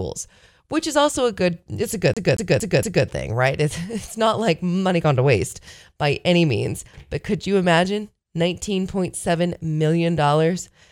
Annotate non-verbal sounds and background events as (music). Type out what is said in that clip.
schools, which is also a good it's a good thing, right? (laughs) It's it's not like money gone to waste by any means. But could you imagine 19.7 million dollars?